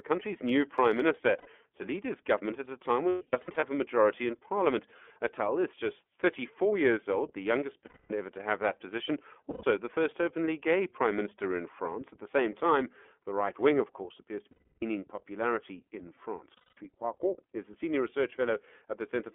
country's new Prime Minister to lead his government at a time when he doesn't have a majority in parliament. Attal is just 34 years old, the youngest ever to have that position, also the first openly gay prime minister in France. At the same time, the right wing, of course, appears to be gaining popularity in France. Kofi Kwaku is a senior research fellow at the Center